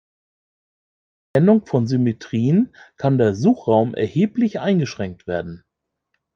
Erkennung von Symmetrien kann der Suchraum erheblich eingeschränkt werden.